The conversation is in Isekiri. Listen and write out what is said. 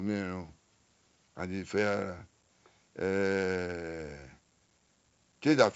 omiren reen oo aghaan dede